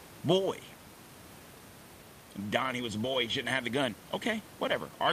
boy Don, he was a boy. He shouldn't have the gun. Okay, whatever.